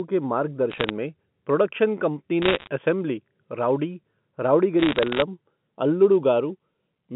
के मार्गदर्शन में, प्रोडक्शन कंपनी ने असेंबली राउडी, राउडीगरी पेल्लम, अल्लूडू गारू,